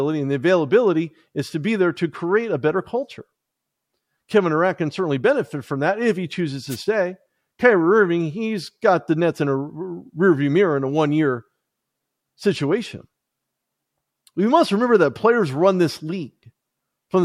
and the availability is to be there to create a better culture. Kevin Durant can certainly benefit from that if he chooses to stay. Kyrie Irving, he's got the Nets in a rearview mirror in a one-year situation. We must remember that players run this league from